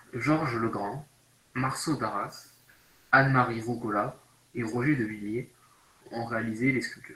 Georges Legrand, Marceau Darras, Anne-Marie Roux-Colas et Roger de Villiers ont réalisé les sculptures.